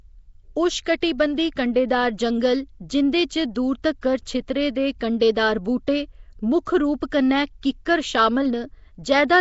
उशकटिबंधी कंडेदार जंगल, जिंदे च दूर तक्कर छितरे दे कंडेदार बूह्‌‌टे, मुक्ख रूप कन्नै किक्कर, शामल न,